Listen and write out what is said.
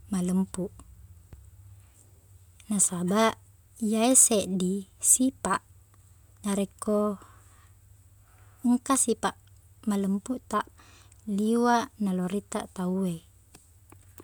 malempuq nasabaq iya e seddi sipaq narekko engka sipaq malempuqtaq liweq naloriqtaq tau e